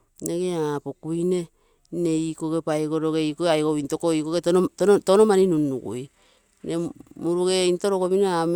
nege aapokuine, nne ikoge paigoroge ikoge tono mani nunnugui, nne muruge into rogomino apomino